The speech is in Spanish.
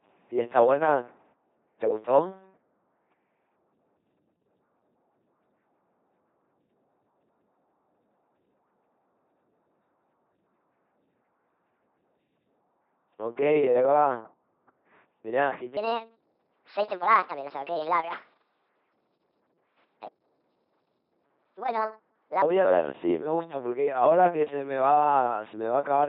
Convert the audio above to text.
¿y está buena? ¿Te gustó? Ok, ahí va. Mirá, y tiene seis temporadas también, o sea, ok, es larga. Bueno, la voy a ver, sí, me gusta, porque ahora que se me va, se me va a acabar